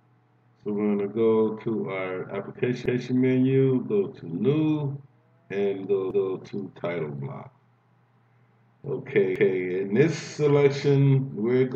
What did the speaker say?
So, we're going to go to our application menu, go to new, and go to title block. Okay, in this selection, we're